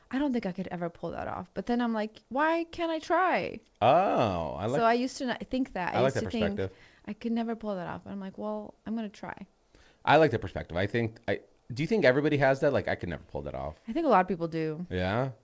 I don't think I could ever pull that off. But then I'm like, why can't I try? Oh, I like. So I used to not think that. I, I like that perspective. I could never pull that off. But I'm like, well, I'm gonna try. I like the perspective. I think I. Do you think everybody has that? Like, I could never pull that off. I think a lot of people do. Yeah.